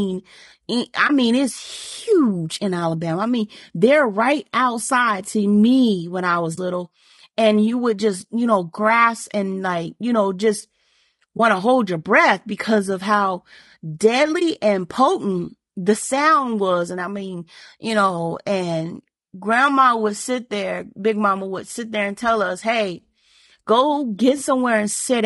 I mean, it's huge in Alabama. I mean, they're right outside to me when I was little. And you would just, you know, grasp and like, you know, just want to hold your breath because of how deadly and potent the sound was. And I mean, you know, and grandma would sit there, big mama would sit there and tell us, hey, go get somewhere and sit